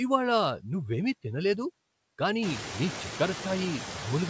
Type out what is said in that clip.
ఇవాళ నువ్వేమీ తినలేదు, కానీ నీ చెక్కర స్టాయి మామూలుగా